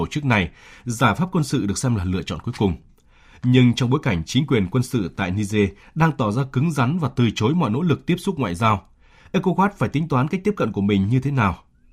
chức này, giải pháp quân sự được xem là lựa chọn cuối cùng. Nhưng trong bối cảnh chính quyền quân sự tại Niger đang tỏ ra cứng rắn và từ chối mọi nỗ lực tiếp xúc ngoại giao, ECOWAS phải tính toán cách tiếp cận của mình như thế nào.